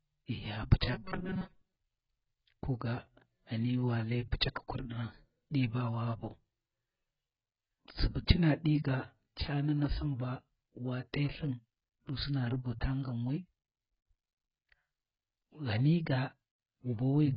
ghi ya puc’a kurɗina ko ga ghani wa Lai puc’akhi kurdina ɗi ba wa bau, subu cina ɗi ga cani nasin ba wa t’ai lthin ɗusina rubuta nginwi, ghani ga wu biwu ghi